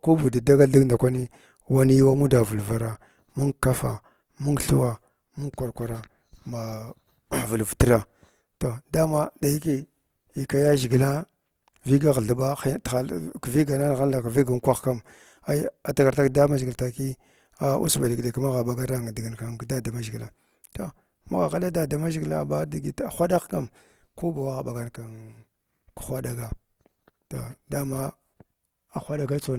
ko ba udi dagal dig nda kwani wani wa ba vulvara mung kafa mung thuwa mung kwar kwara ma vulvutra toh, dama dayake tika yaʒhigka viiga thiɓa hay hiyak vigagh kdamaghgl takiya a us ba ɗek-ɗeka ma gha ɓagara ba digin kin kdamaʒhala toh magha ghala dadamaʒhilgila ɓa digita ghwaɗag kan kobar bagh bagar kim khwa ɗaga toh dama ahwaɗaga tso